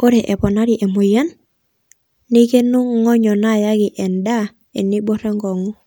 Ore eponari emoyian, neikeno ngonyo naayaki endaa eneiborr enkongu.